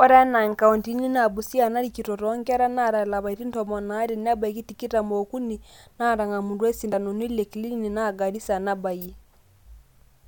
ore enaa inkauntini naa busia narikito toonkera naata lapaitin tomon aare nebaiki tikitam ookuni naatang'amutua isindanoni le clinic naa garisa nabayie